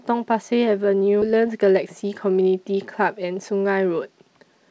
Potong Pasir Avenue Woodlands Galaxy Community Club and Sungei Road